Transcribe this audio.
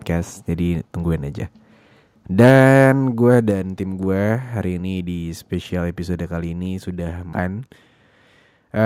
Podcast. Jadi tungguin aja. Dan gue dan tim gue hari ini di spesial episode kali ini sudah main. Uh,